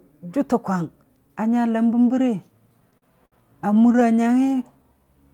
jʊtʊkwang, anya lambən bɨrre, a mura nyangngi,